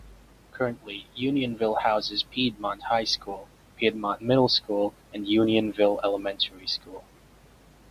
Currently, Unionville houses Piedmont High School, Piedmont Middle School, and Unionville Elementary School.